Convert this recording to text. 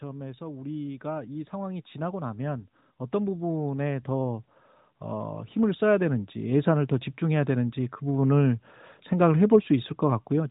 점에서 우리가 이 상황이 지나고 나면 어떤 부분에 더 어, 힘을 써야 되는지 예산을 더 집중해야 되는지 그 부분을 생각을 해볼 수 있을 것 같고요.